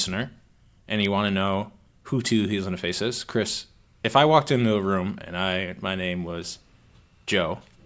listener and you want to know who two heels in the face is, Chris, if I walked into a room and I my name was Joe,